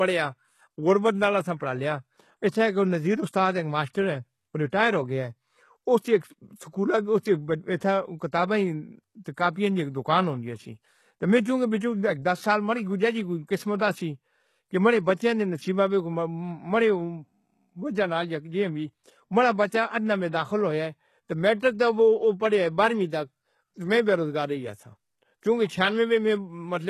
پڑھے آؤ تے مت نالا سن پڑھا لیا۔ ایتھے اک مثال اُستاد، اک ماسٹر اے۔ او ریٹائر ہو گیا اے۔ اُسنوں اک سکول، اُسنوں اک پیٹھ۔ کتاباں تے کاپیاں جی اک دکان ہونی سی۔ تے میں جو بیچوں بیچ دس سال مری ہوئی جیسی کوئی قسم اے، ایسی کہ مرے بچے نصیب کو مرے بچے نال یا جیئے وچ۔ مرا بچہ انّا وچ داخل ہو گیا تو میٹرک تو او پڑھے۔ باروے تک میں بیروزگار ہو گیا سی۔ چُنکہ وچ مطلب